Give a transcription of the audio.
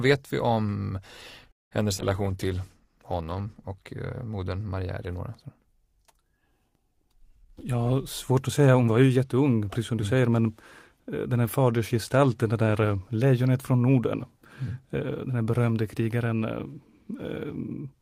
vet vi om hennes relation till honom och eh, modern Maria Eleonora. Ja, svårt att säga. Hon var ju jätteung, precis som du mm. säger, men eh, den här fadersgestalten, det där eh, lejonet från Norden, mm. Eh, den här berömde krigaren.